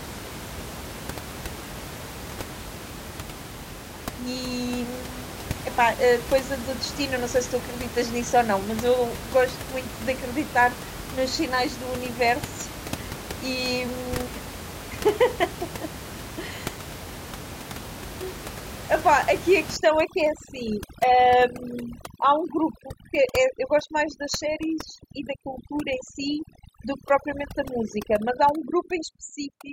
E epá, a coisa do destino, não sei se tu acreditas nisso ou não, mas eu gosto muito de acreditar nos sinais do universo e Epá, aqui a questão é que é assim: hum, há um grupo, porque é- eu gosto mais das séries e da cultura em si do que propriamente da música, mas há um grupo em específico